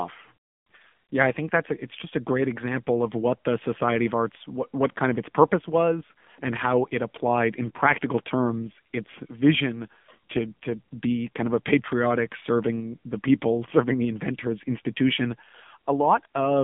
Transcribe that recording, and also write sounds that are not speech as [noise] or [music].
off. Yeah, I think that's a, it's just a great example of what the Society of Arts what, what kind of its purpose was and how it applied in practical terms its vision to to be kind of a patriotic serving the people, [laughs] serving the inventors institution. A lot of